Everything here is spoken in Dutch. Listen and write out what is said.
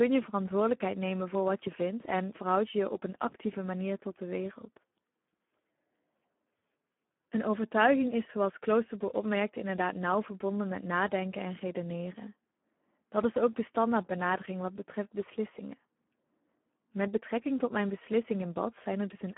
kun je verantwoordelijkheid nemen voor wat je vindt en verhoud je je op een actieve manier tot de wereld. Een overtuiging is, zoals Kloosterboer opmerkt, inderdaad nauw verbonden met nadenken en redeneren. Dat is ook de standaardbenadering wat betreft beslissingen. Met betrekking tot mijn beslissing in bad zijn er dus een